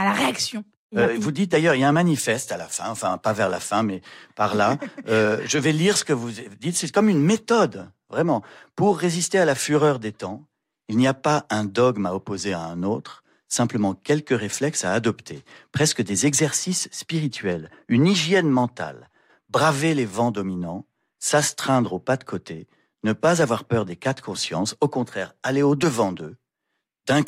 réaction. Euh, vous dites d'ailleurs, il y a un manifeste à la fin, enfin pas vers la fin, mais par là. Euh, je vais lire ce que vous dites. C'est comme une méthode, vraiment, pour résister à la fureur des temps. Il n'y a pas un dogme à opposer à un autre, simplement quelques réflexes à adopter, presque des exercices spirituels, une hygiène mentale, braver les vents dominants, s'astreindre au pas de côté, ne pas avoir peur des cas de conscience, au contraire, aller au devant d'eux, d'un